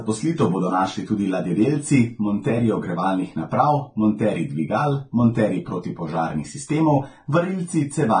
zaposlitev bodo našli tudi ladjedelci, monterji ogrevalnih naprav, monterji dvigal, monterji protipožarnih sistemov, varilci, cevarji,